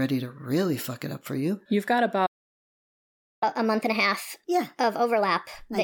ready to really fuck it up for you you've got about a month and a half yeah of overlap that